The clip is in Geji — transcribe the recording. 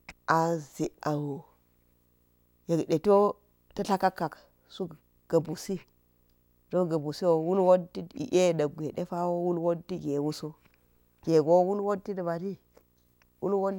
de to ta̱ tla kakkak suk ga̱ busi don ga̱ busiwo wul watti ie na̱ gwe de pawo wul wanti gewuso ge go wul wanti mani, wul